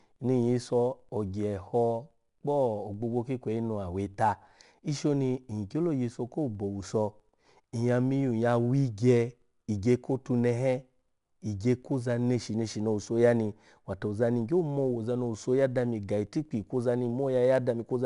ni nyyiso ogyeho kpo ogbogbo ki ikweyi nu aweta, ishi oni ngyelo nyyiso ko bo owuso, nyya miyun ya wigye igye kotunehe, igye koza neshi neshi no owuso ya ni wato ozani ngyo mo woza ni owuso ya dami ga iti kpi kwo ozani nmo yaya dami kwo